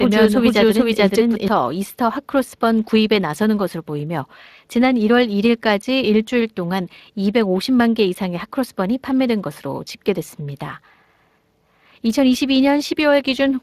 따르면 호주 소비자들은 일찍부터 이스터 핫크로스번 구입에 나서는 것으로 보이며 지난 1월 1일까지 일주일 동안 250만 개 이상의 핫크로스번이 판매된 것으로 집계됐습니다. 2022년 12월 기준